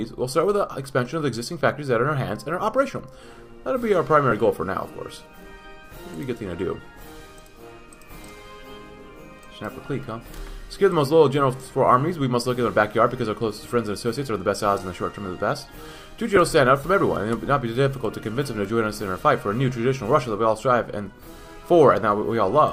knees. We'll start with the expansion of the existing factories that are in our hands and are operational. That'll be our primary goal for now, of course. That'd be a good thing to do. Sniper clique, huh? Secure the most loyal general for armies. We must look in our backyard because our closest friends and associates are the best allies in the short term of the best. Two generals stand out from everyone, and it would not be difficult to convince them to join us in our fight for a new traditional Russia that we all strive and for and that we all love.